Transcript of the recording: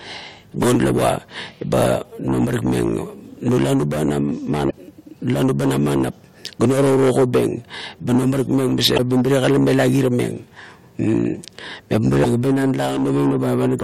bo unalava, bo nomarikmeng, nula naba na man nap ga nuaro uro kobeng bo nomarikmeng maset meba mirie kan ba mela kirameng "ur" mirie ba ina nala onoving noba, pa ba naga